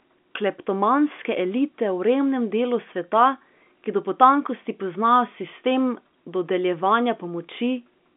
kleptomanske elite v revnem delu sveta, ki do potankosti poznajo sistem dodeljevanja pomoči,